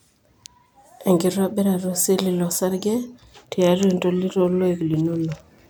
enkitobirata oseli losarge tiatua entolit oloik linono.